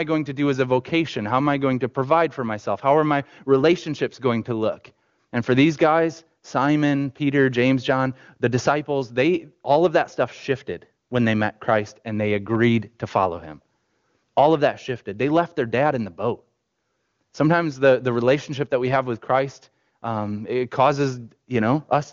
going to do as a vocation? How am I going to provide for myself? How are my relationships going to look? And for these guys, Simon, Peter, James, John, the disciples, they all of that stuff shifted when they met Christ and they agreed to follow him. All of that shifted. They left their dad in the boat. Sometimes the, the relationship that we have with Christ um, it causes you know us